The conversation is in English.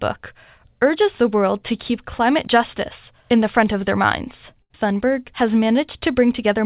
Book urges the world to keep climate justice in the front of their minds. Thunberg has managed to bring together